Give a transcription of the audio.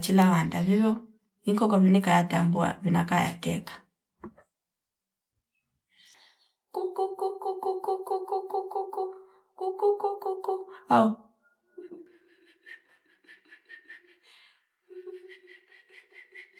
china wanda vio ikoko mnik kayatambua vina kaya teka "kuku- kukuu- kukuuu- kukuuu- kukuuu- kukukuuu" au